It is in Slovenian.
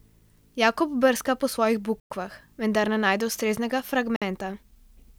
Jakob brska po svojih bukvah, vendar ne najde ustreznega fragmenta.